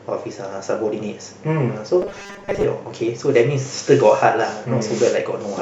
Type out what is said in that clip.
of his {uh) subordinates uh so I say oh okay so that means still got heart lah not so bad like got no